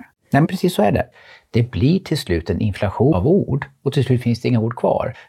Nej, precis så är det. Det blir till slut en inflation av ord och till slut finns det inga ord kvar.